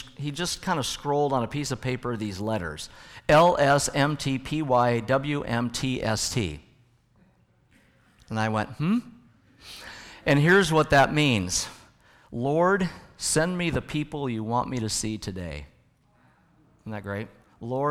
he just kind of scrolled on a piece of paper these letters L S M T P Y W M T S T. And I went, hmm? And here's what that means Lord, send me the people you want me to see today. Isn't that great? Lord,